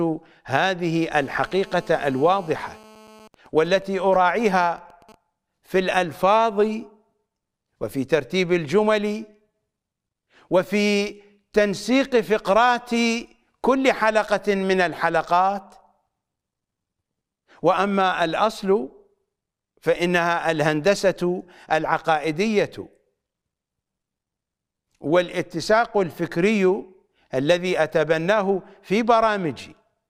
هذه الحقيقة الواضحة والتي أراعيها في الألفاظ وفي ترتيب الجمل وفي تنسيق فقرات كل حلقة من الحلقات وأما الأصل فإنها الهندسة العقائدية والاتساق الفكري الذي أتبناه في برامجي